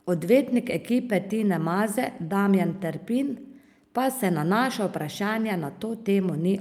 Odvetnik ekipe Tine Maze Damijan Terpin pa se na naša vprašanja na to temo ni